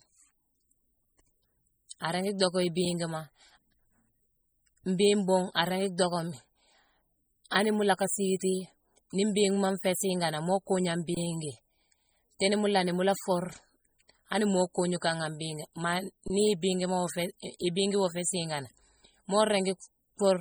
A ringi dhocka ibiigima. Ibiigi mbuugh a ringi ndognomi. Ani mu lacka siitii, nii mbiigima nféé siiganane, moo koognu an bhiigi. Tééni mu laani, mu la fuur anii moo koognu kangh an mbiigi. Maa nii ibiigima iwoo féé-ibiigima iwoo féé siiganane, moo ringi fur,